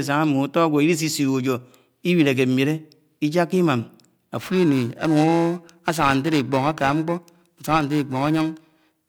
ásahá ḱed nńe úto aǵwo áliśi Śiohó újo, iw̃ilekè ńwile, Ićhiaḱo Imam, afulo íni, ánuk asahá ntele Ikpon aka nkpo, asaha ńtelé Iḱpón áyon